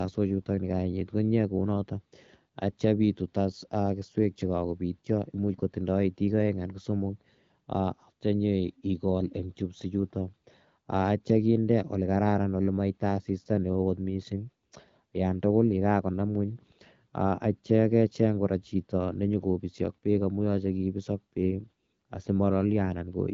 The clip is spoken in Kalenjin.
kartasochuto yekainyit koinyee kounoton, ak ityo ibitut keswek chekokobityo imuch kotindo itik oeng anan ko somok ak ityo inyo ikol en tubes ichuto ak itio inde elekararan elemoite asista neo kot missing'yon tugul ye kakonam ngweny ak ityo kecheng chito ake nenyokobisi ak beek amun yoche kobis ak beek asimololio anan